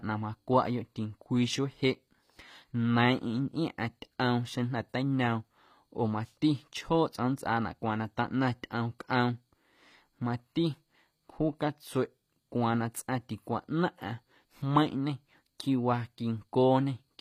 ꞌnaⁿ macwaꞌyoꞌ tincwii xuee jeꞌ neiiⁿꞌeiⁿ nntꞌiaⁿꞌaⁿ tyꞌoom xeⁿ na jnda̱ teiñoom oo mati chjooꞌ tsꞌoom nntsꞌaanaꞌ cwaaⁿ na taꞌnaⁿ tyꞌoom cꞌoom mati juu catsueꞌ cwaaⁿ na tsꞌaⁿ ticwaꞌnaⁿꞌaⁿ jmeiⁿꞌñe quiwaa quincooñe,